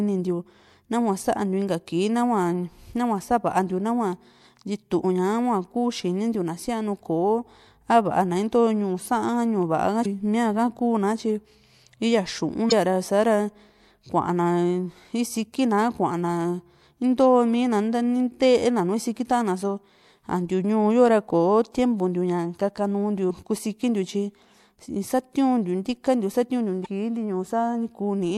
nahua santiu inka kii nahua savantiu nahua ntituuñahua kuu xini ntiu na sianu ko tava na into ñuu Sa'anha ñuu va´a tyi mia´ha kuna tyi iya xuna iyaa ra sa´ra kuana isiki na a kuaan a intomi na ni ntee na nùù isiki ta´an na so antiu ñuu yo ra ko tiempo ntiu ña kaka nuntiu kusikintiu tyi satiuntiu ntikantiu satiuntiu ntiki ntiñuu sa ku nintiu